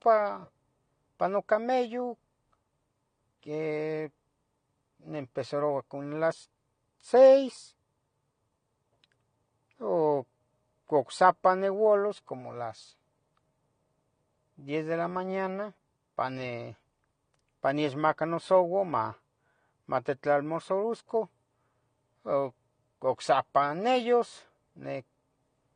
ompa pa nocamello, que niempezaroua como las seis, ou ocsapa niualas como las diez de la mañana pani paniechmaca nosouau ma, matitlalmurzarusco, u ocsapa neyus, nic